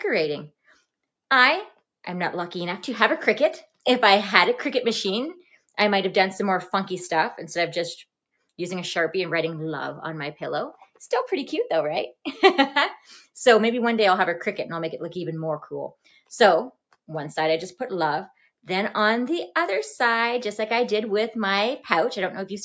decorating. I am not lucky enough to have a Cricut. If I had a Cricut machine, I might have done some more funky stuff instead of just using a Sharpie and writing love on my pillow. Still pretty cute though, right? so maybe one day I'll have a Cricut and I'll make it look even more cool. So one side I just put love, then on the other side, just like I did with my pouch, I don't know if you've